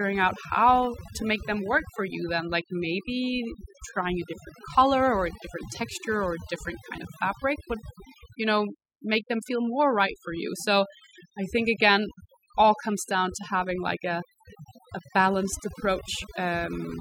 out how to make them work for you then like maybe trying a different color or a different texture or a different kind of fabric would you know make them feel more right for you so i think again all comes down to having like a a balanced approach um